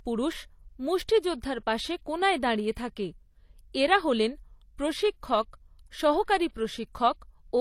পুরুষ মুষ্ঠিযোদ্ধার পাশে কোণায় দাঁড়িয়ে থাকে, এরা হলেন প্রশিক্ষক, সহকারী প্রশিক্ষক ও